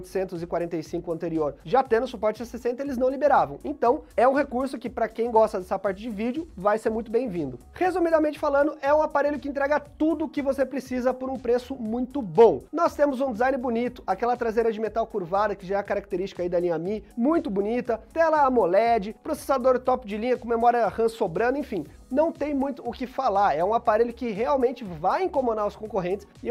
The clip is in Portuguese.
845 anterior, já tendo suporte a 60, eles não liberavam. Então, é um recurso que para quem gosta dessa parte de vídeo, vai ser muito bem-vindo. Resumidamente falando, é um aparelho que entrega tudo o que você precisa por um preço muito bom. Nós temos um design bonito, aquela traseira de metal curvada que já é característica aí da linha Mi, muito muito bonita, tela AMOLED, processador top de linha com memória RAM sobrando, enfim, não tem muito o que falar. É um aparelho que realmente vai incomodar os concorrentes e